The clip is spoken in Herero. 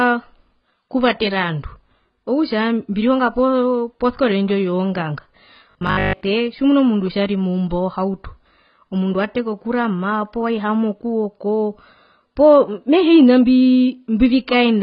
okuvatera ovandu okutja mbirihonga po poskole indji younganga mara ete tjimuno mundu tjari moumba wohauto omundu wateka okurama poo waihamwa okuwoko poo mehee ovina mbii mbivikaenda